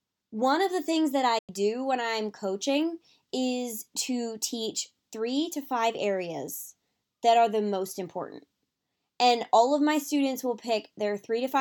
One of the things that I do when I'm coaching is to teach three to five areas that are the most important. And all of my students will pick their three to five